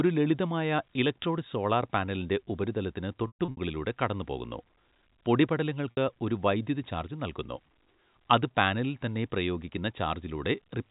ഒരു ലളിതമായ electrode solar പാനലിന്റെ ഉപരിതലത്തിന് തൊട്ടുമുകളിലൂടെ കടന്നുപോകുന്നു, പൊടിപടലങ്ങൾക്ക് ഒരു വൈദ്യുത ചാർജ് നൽകുന്നു, അത് പാനലിൽ തന്നെ പ്രയോഗിക്കുന്ന ചാർജിലൂടെ റിപ്പെൽ